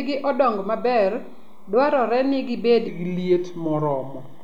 odong maber, dwarore ni gibed gi liet moromo.